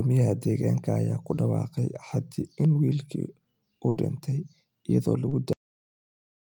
Gudoomiyaha deegaanka ayaa ku dhawaaqay Axadii in wiilka uu dhintay iyadoo lagu